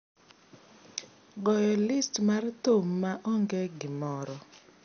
goyo list mar thum ma onge gimoro